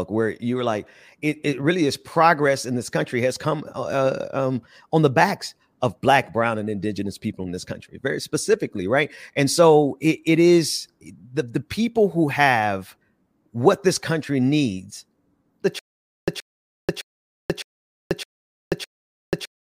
where you were like, it, it really is progress in this country has come uh, uh um, on the backs of black, brown, and indigenous people in this country, very specifically, right? And so it, it is the, the people who have what this country needs, the truth